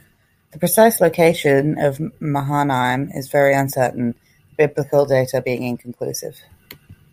The precise location of Mahanaim is very uncertain, the Biblical data being inconclusive.